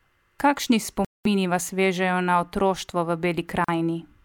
Kakšni spomini vas vežejo na otroštvo v Beli krajini?